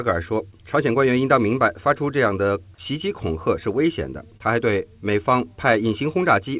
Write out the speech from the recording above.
格尔说：“朝鲜官员应当明白，发出这样的袭击恐吓是危险的。”他还对美方派隐形轰炸机